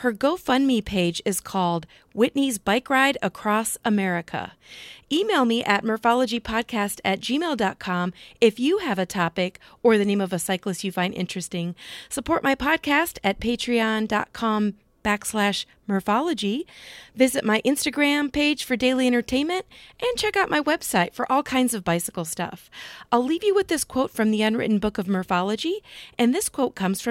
her GoFundMe page is called Whitney's Bike Ride Across America. Email me at murphologypodcast at gmail.com if you have a topic or the name of a cyclist you find interesting. Support my podcast at patreon.com backslash murphology. Visit my Instagram page for daily entertainment and check out my website for all kinds of bicycle stuff. I'll leave you with this quote from the Unwritten Book of Murphology, and this quote comes from